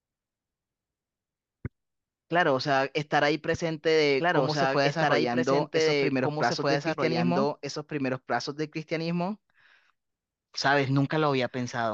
Claro, o sea, estar ahí presente de cómo se fue desarrollando esos primeros plazos del cristianismo,